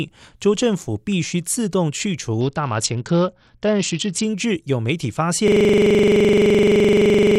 州政府必须自动去除大麻前科，但时至今日，有媒体发现。录